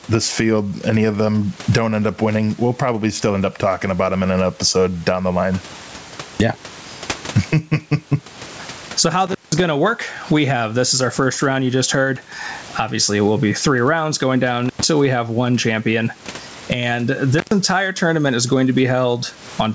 this field, any of them don't end up winning, we'll probably still end up talking about them in an episode down the line. Yeah. so, how going to work, we have this is our first round you just heard. Obviously, it will be three rounds going down until we have one champion. And this entire tournament is going to be held on